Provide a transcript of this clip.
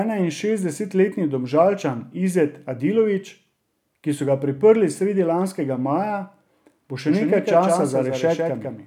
Enainšestdesetletni Domžalčan Izet Adilović, ki so ga priprli sredi lanskega maja, bo še nekaj časa za rešetkami.